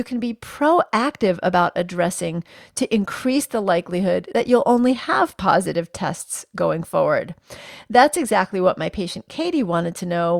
can be proactive about addressing to increase the likelihood that you'll only have positive tests going forward? That's exactly what my patient Katie wanted to know